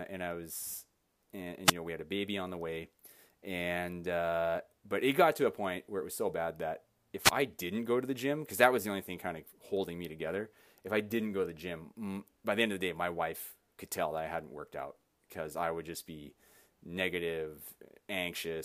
and I was, and, and, you know, we had a baby on the way, and uh, but it got to a point where it was so bad that if I didn't go to the gym, because that was the only thing kind of holding me together, if I didn't go to the gym, by the end of the day, my wife could tell that I hadn't worked out because I would just be negative, anxious,